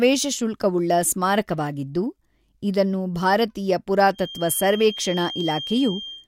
ಪ್ರವೇಶಶುಲ್ಕವುಳ್ಳ ಸ್ಮಾರಕವಾಗಿದ್ದು, ಇದನ್ನು ಭಾರತೀಯ ಪುರಾತತ್ತ್ವ ಸರ್ವೇಕ್ಷಣಾ ಇಲಾಖೆಯು